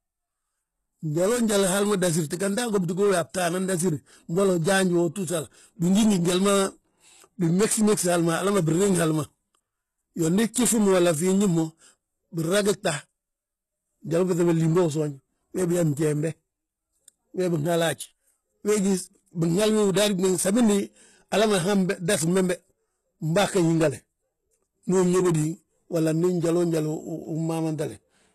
bina yaa fúti we gí win biserer. Me bdiidoo bdiindi ñe ngi gomande mo fúti, nwom fúti, ge gdúbatu ge gí gi ma húri yaa biñaŋ ma loo bogon béede, bogon béede bwom bola ggi bi ma yoofni bogon béede boonja. A bogon béede ugí ngi ñeelen unyaa bayo, unyaa fúti, a bogo béedi bwodi bembe. Iyoo, maalu wo biñaŋ ma nyaa ye doroŋ.